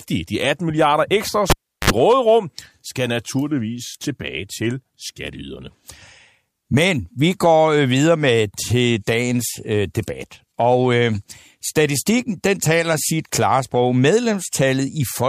rigtige. De 18 milliarder ekstras råderum skal naturligvis tilbage til skatteyderne. Men vi går øh, videre med til dagens øh, debat. Og øh, Statistikken den taler sit klare sprog. Medlemstallet i